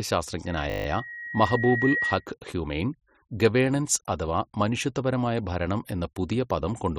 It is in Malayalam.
ശാസ്ത്രജ്ഞനായ മഹബൂബുൽ ഹഖ് ഹ്യുമെയ്ൻ ഗവേണൻസ് അഥവാ മനുഷ്യത്വപരമായ ഭരണം എന്ന പുതിയ പദം